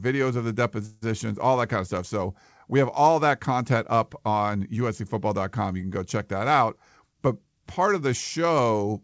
videos of the depositions, all that kind of stuff. So we have all that content up on uscfootball.com. You can go check that out part of the show,